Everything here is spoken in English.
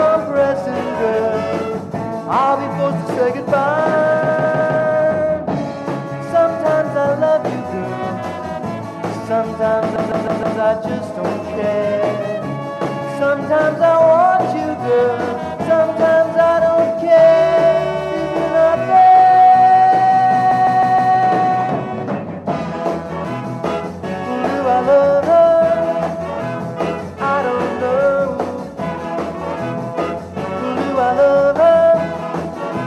on pressing, girl, I'll be forced to say goodbye. Sometimes I love you, girl. Sometimes I just don't care. Sometimes I want you, girl.